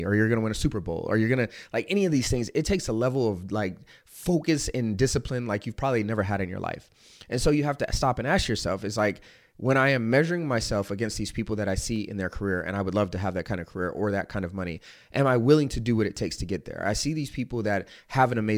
or you're going to win a super bowl or you're going to like any of these things it takes a level of like focus and discipline like you've probably never had in your life and so you have to stop and ask yourself is like when I am measuring myself against these people that I see in their career, and I would love to have that kind of career or that kind of money, am I willing to do what it takes to get there? I see these people that have an amazing